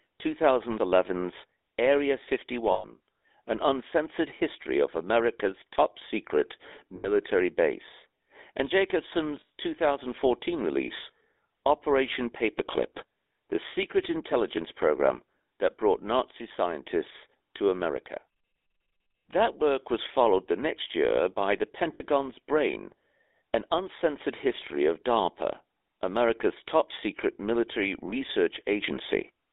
2011's Area 51, an uncensored history of America's top secret military base, and Jacobson's 2014 release, Operation Paperclip, the secret intelligence program that brought Nazi scientists to America. That work was followed the next year by The Pentagon's Brain, an uncensored history of DARPA, America's top secret military research agency.